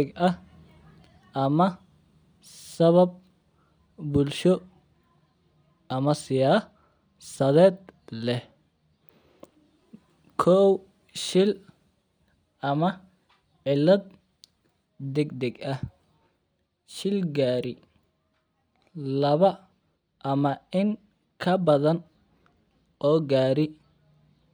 deg ah sawab bulsho am siyasadeed leh kow shil ama cidlaad dag dag ah shil gari lawa ama in kabadan oo gari